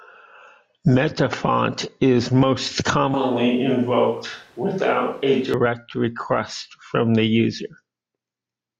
Metafont is most commonly invoked without a direct request from the user.